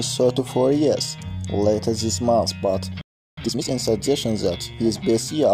34 years later this month, but dismissed any suggestion that his best year are